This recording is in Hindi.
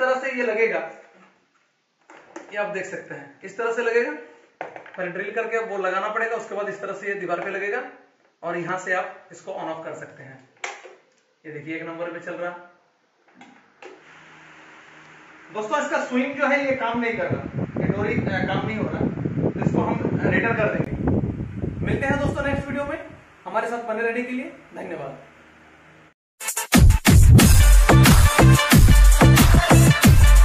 तरह से ये लगेगा ये आप देख सकते हैं इस तरह से लगेगा पहले ड्रिल करके वो लगाना पड़ेगा उसके बाद इस तरह से ये दीवार पे लगेगा और यहां से आप इसको ऑन ऑफ कर सकते हैं ये देखिए एक नंबर पे चल रहा है दोस्तों इसका स्विंग जो है ये काम नहीं कर रहा ये डोरी काम नहीं हो रहा तो इसको हम रिटर्न कर देंगे मिलते हैं दोस्तों नेक्स्ट वीडियो में हमारे साथ बने रहने के लिए धन्यवाद